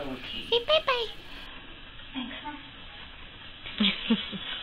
go with Katie. Say bye bye. Thanks, Mom.